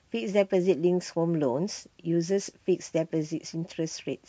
fixed deposit linked home loans uses fixed deposit interest